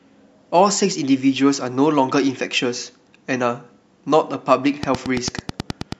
all six individuals are no longer infectious and are not a public health risk